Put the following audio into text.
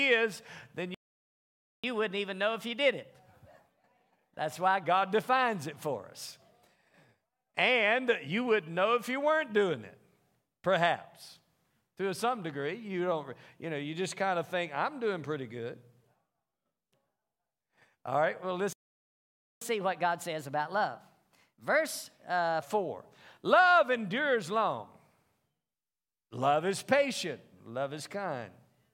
is, then you wouldn't even know if you did it. That's why God defines it for us. And you wouldn't know if you weren't doing it, perhaps. To some degree, you don't, you know, you just kind of think, I'm doing pretty good. All right, well, let's see what God says about love. Verse uh, 4 Love endures long, love is patient. Love is kind.